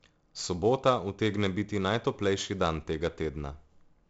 Sobota utegne biti najtoplejši dan tega tedna.